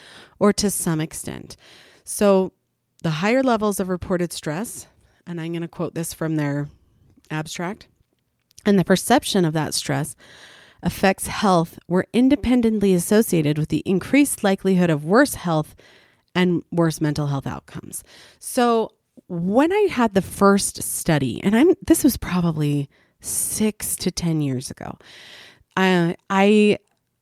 or to some extent. So, the higher levels of reported stress, and I'm going to quote this from their abstract, and the perception of that stress affects health were independently associated with the increased likelihood of worse health and worse mental health outcomes. So, when I had the first study, and I'm this was probably six to 10 years ago, I uh, I